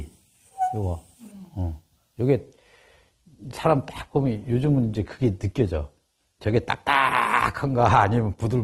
요거. 어. 요게 사람 딱 보면 요즘은 이제 그게 느껴져. 저게 딱딱한가 아니면 부들부들.